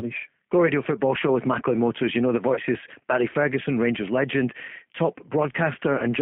flourish. Go Radio Football Show with Macklin Motors. You know the voices Barry Ferguson, Rangers legend, top broadcaster and